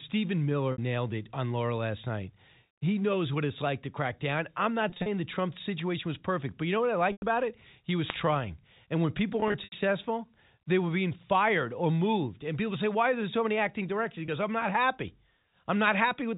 Stephen Miller nailed it on Laura last night. He knows what it's like to crack down. I'm not saying the Trump situation was perfect, but you know what I liked about it? He was trying. And when people aren't successful, they were being fired or moved. And people say, Why are there so many acting directors? He goes, I'm not happy. I'm not happy with